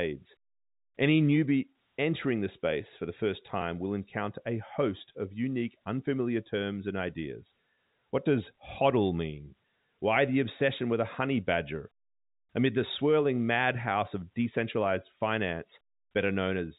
Any newbie entering the space for the first time will encounter a host of unique, unfamiliar terms and ideas. What does HODL mean? Why the obsession with a honey badger? Amid the swirling madhouse of decentralized finance, better known as